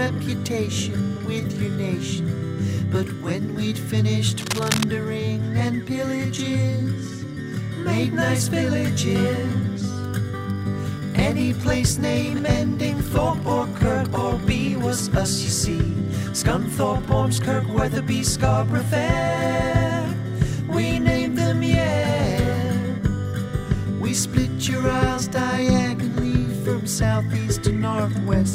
reputation with your nation. But when we'd finished plundering and pillages, made nice villages. Any place name ending Thorpe or Kirk or B was us, you see. Scunthorpe, Ormskirk, Wetherby, Scarborough Fair. We named them, yeah. We split your isles, Diane from southeast to northwest.